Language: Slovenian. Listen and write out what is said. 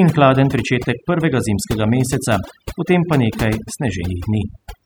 in hladen pričetek prvega zimskega meseca, potem pa nekaj sneženih dni.